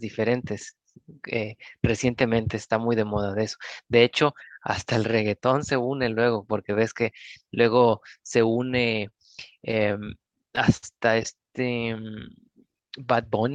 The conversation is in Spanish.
diferentes. eh, recientemente está muy de moda de eso. De hecho, hasta el reggaetón se une luego, porque ves que luego se une em, hasta este em, Bad Bunny,